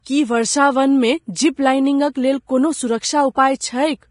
की वर्षावनमे जिप लाइनिंगक लेल कोनो सुरक्षा उपाय छैक